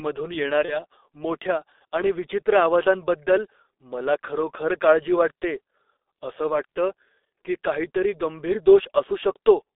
फ्रीजमधून येणाऱ्या मोठ्या आणि विचित्र आवाजांबद्दल मला खरोखर काळजी वाटते, असं वाटतं की काहीतरी गंभीर दोष असू शकतो.